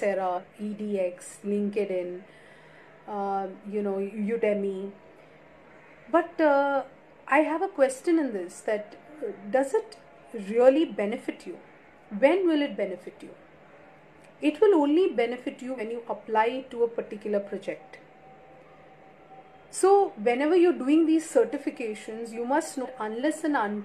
coursera edx linkedin uh, you know udemy but uh, i have a question in this that does it really benefit you when will it benefit you? It will only benefit you when you apply to a particular project. So, whenever you're doing these certifications, you must that unless and until